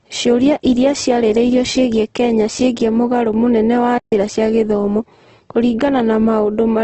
Ciũria iria ciarĩrĩirio ciĩgiĩ Kenya ciĩgiĩ mũgarũ mũnene wa njĩra cia gĩthomo kũringana na maũndũ